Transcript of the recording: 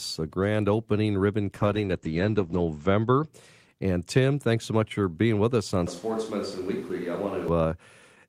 A grand opening ribbon cutting at the end of November. And Tim, thanks so much for being with us on Sports Medicine Weekly. I want to uh,